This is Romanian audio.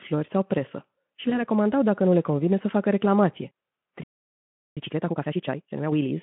flori sau presă și recomandau dacă nu le convine să facă reclamație. Tricicleta cu cafea și ceai, se numea Willys,